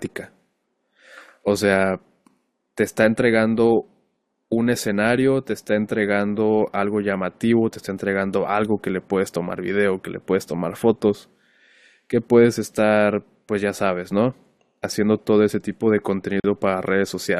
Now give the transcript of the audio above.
O sea, te está entregando un escenario, te está entregando algo llamativo, te está entregando algo que le puedes tomar video, que le puedes tomar fotos, que puedes estar, pues ya sabes, ¿no? Haciendo todo ese tipo de contenido para redes